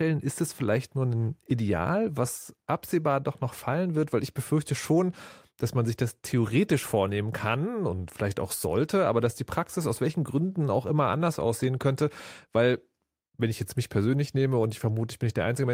stellen, ist es vielleicht nur ein Ideal, was absehbar doch noch fallen wird? Weil ich befürchte schon, dass man sich das theoretisch vornehmen kann und vielleicht auch sollte, aber dass die Praxis aus welchen Gründen auch immer anders aussehen könnte, weil wenn ich jetzt mich persönlich nehme und ich vermute, ich bin nicht der einzige Mensch,